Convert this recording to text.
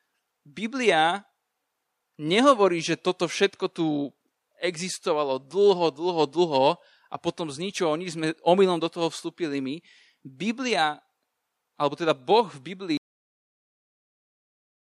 Biblia nehovorí, že toto všetko tu existovalo dlho, dlho, dlho a potom z ničoho nič sme omylom do toho vstúpili my. Biblia, alebo teda Boh v Biblii